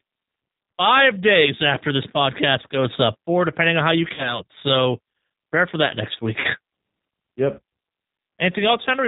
five days after this podcast goes up, four depending on how you count. So prepare for that next week. Yep. Anything else, Henry?